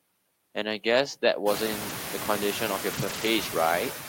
and I guess that wasn't the condition of your purchase right